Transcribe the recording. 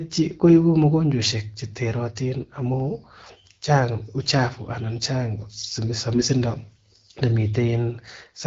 koibu mokonychwaisiek cheter amuun Chang uchafu anan Chang samisindo nemiten